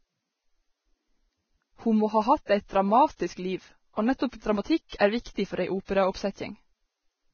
Ho må ha hatt eit dramatisk liv, og nettopp dramatikk er viktig for ei operaoppsetjing.